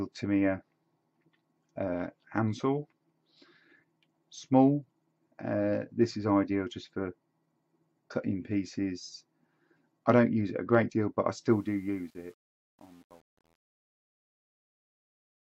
Tamiya uh, hand saw. Small. Uh, this is ideal just for cutting pieces. I don't use it a great deal but I still do use it on the balsa wood. Uh,